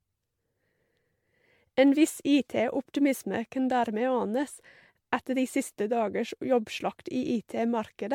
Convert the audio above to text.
En viss IT-optimisme kan dermed anes, etter de siste dagers jobbslakt i IT-markedet.